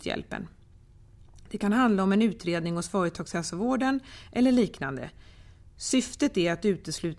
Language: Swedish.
hjälpen. Det kan handla om en utredning hos företagshälsovården eller liknande. Syftet är att utesluta